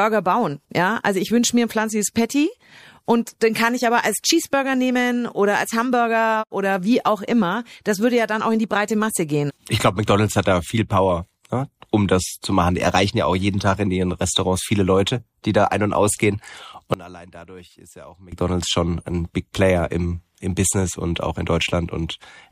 Burger bauen, ja, also ich wünsche mir ein pflanzliches Patty und den kann ich aber als Cheeseburger nehmen oder als Hamburger oder wie auch immer. Das würde ja dann auch in die breite Masse gehen. Ich glaube, McDonald's hat da viel Power, ja, um das zu machen. Die erreichen ja auch jeden Tag in ihren Restaurants viele Leute, die da ein- und ausgehen. Und allein dadurch ist ja auch McDonald's schon ein Big Player im im Business und auch in Deutschland und